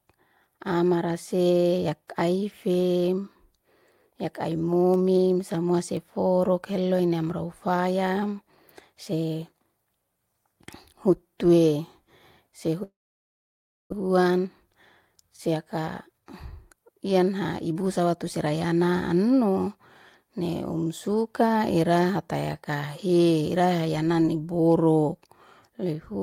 amara se yak aifem yak ai mumim samua seforok helou naim raufayam se hutu e se huan seaka a ian ha ibusa watu serayana na'anu ne um suka ira hataya kaya hi ira yanan ibo ro lehuan